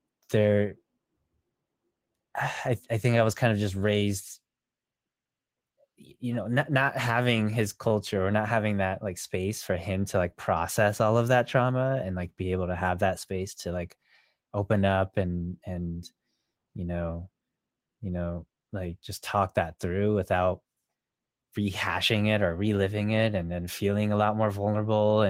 there I, I think I was kind of just raised, you know, not not having his culture or not having that like space for him to like process all of that trauma and like be able to have that space to like open up and and you know, you know, like just talk that through without rehashing it or reliving it and then feeling a lot more vulnerable